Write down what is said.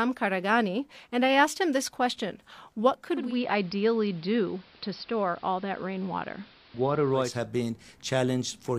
Kharaghani, and I asked him this question What could we ideally do to store all that rainwater? Water rights have been challenged for